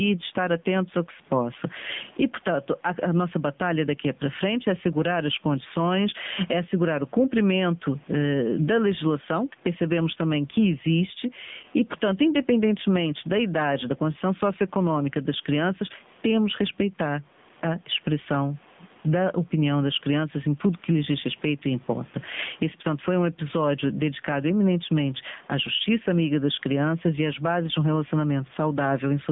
de estar atentos ao que se possa. E, portanto, a, a nossa batalha daqui para frente é assegurar as condições, é assegurar o cumprimento eh, da legislação, que percebemos também que existe, e, portanto, independentemente da idade, da condição socioeconômica das crianças, temos que respeitar a expressão da opinião das crianças em tudo que lhes diz respeito e importa. Esse, portanto, foi um episódio dedicado eminentemente à justiça amiga das crianças e às bases de um relacionamento saudável em